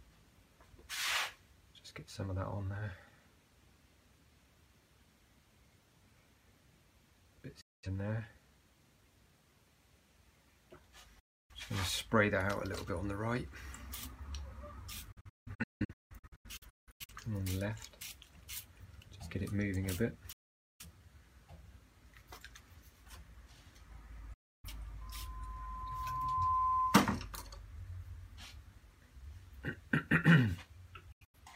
Just get some of that on there. Bits and there. I'm going to spray that out a little bit on the right and on the left. Just get it moving a bit. a